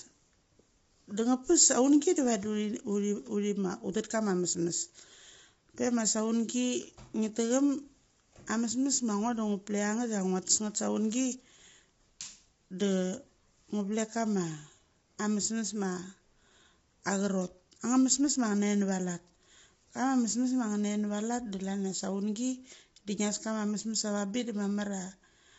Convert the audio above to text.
dengepes saungi vadi uthi ma utet kam mesmes. Pe ma saungi ngi techam, a mesmes ma ngo de ngu plekcha ngat chia ngua tesh ngat saungi de ngu vlek kama amesmes ma acharot. A nga mesmes marave nera lat de chlan chia saungi de ngias kama mesmes avangbik. Da mamar chia